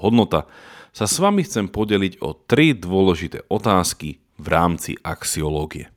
hodnota, sa s vami chcem podeliť o tri dôležité otázky v rámci axiológie.